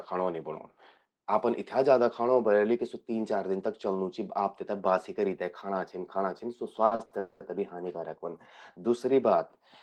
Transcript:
खाणों नि बणौंण। आपन इथ्या ज्यादा खाणों बणेंलि कि स्वो तीन चार दिन तक चलणूं चि। तेते बासी करी ते खाणां छिन-खाणा छिन। स्वो स्वास्थ्य ते भी हानिकारक ह्वोंद। दूसरी